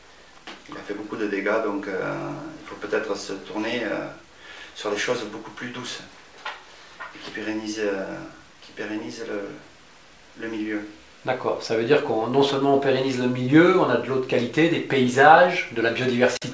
Il a fait beaucoup de dégâts, donc il faut peut-être se tourner sur des choses beaucoup plus douces et qui pérennisent, qui le milieu. D'accord, ça veut dire qu'on non seulement on pérennise le milieu, on a de l'eau de qualité, des paysages, de la biodiversité,